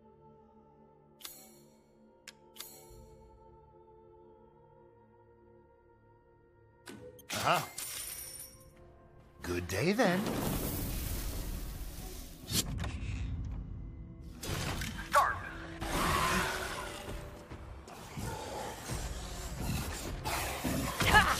Uh-huh. Good day, then.